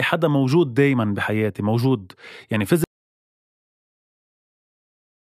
حدا موجود دائما بحياتي موجود يعني فيزيكلي